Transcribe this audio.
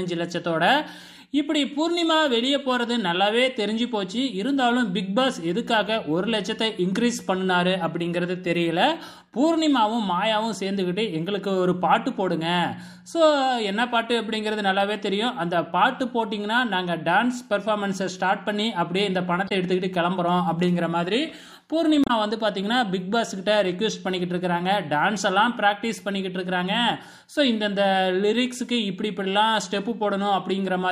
லட்சத்தோட இப்படி பூர்ணிமா வெளியே போகிறது நல்லாவே தெரிஞ்சு போச்சு இருந்தாலும் பிக் பாஸ் எதுக்காக ஒரு லட்சத்தை இன்க்ரீஸ் பண்ணினாரு அப்படிங்கிறது தெரியல பூர்ணிமாவும் மாயாவும் சேர்ந்துக்கிட்டு எங்களுக்கு ஒரு பாட்டு போடுங்க ஸோ என்ன பாட்டு அப்படிங்கிறது நல்லாவே தெரியும் அந்த பாட்டு போட்டிங்கன்னா நாங்கள் டான்ஸ் பெர்ஃபார்மன்ஸை ஸ்டார்ட் பண்ணி அப்படியே இந்த பணத்தை எடுத்துக்கிட்டு கிளம்புறோம் அப்படிங்கிற மாதிரி பூர்ணிமா வந்து பார்த்திங்கன்னா பிக் பாஸ் கிட்ட பண்ணிக்கிட்டு இருக்கிறாங்க டான்ஸ் எல்லாம் ப்ராக்டிஸ் பண்ணிக்கிட்டு இருக்கிறாங்க ஸோ இந்தந்த லிரிக்ஸுக்கு இப்படி இப்படிலாம் ஸ்டெப்பு போடணும் அப்படிங்கிற